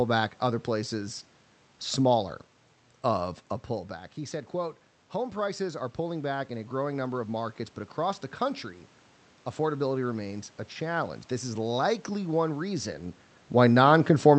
pullback. Other places, smaller of a pullback. He said, quote, home prices are pulling back in a growing number of markets, but across the country, affordability remains a challenge. This is likely one reason why non-conforming